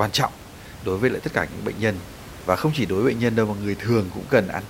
quan trọng đối với lại tất cả những bệnh nhân và không chỉ đối với bệnh nhân đâu mà người thường cũng cần ăn